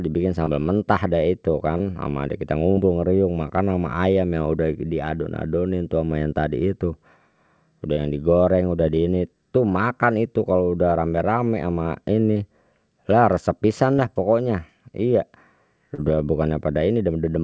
dibikin sambal mentah dah itu kan ama adik kita ngumbrung ngriyung makan ama ayam yang sudah diadon adonin tuh ama yang tadi itu, udah yang digoreng sudah diini tuh makan itu kalau sudah ramai ramai ama ini lah resep pisisan dah pokoknya, iya sudah bukannya pada ini dedemenan